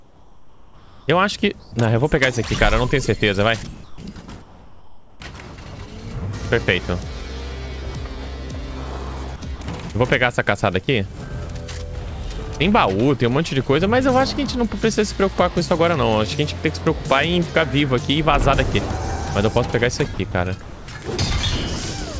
Eu acho que... Não, eu vou pegar esse aqui, cara. Eu não tenho certeza, vai. Perfeito. Eu vou pegar essa caçada aqui. Tem baú, tem um monte de coisa, mas eu acho que a gente não precisa se preocupar com isso agora, não. acho que a gente tem que se preocupar em ficar vivo aqui e vazar daqui. Mas eu posso pegar isso aqui, cara.